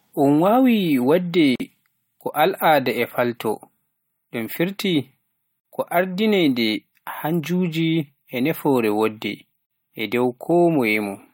un waawai waɗde ko aldaa e paltoor, ɗum firti ko ardinaade haajuuji e nafooje woɗɓe e dow koye mum,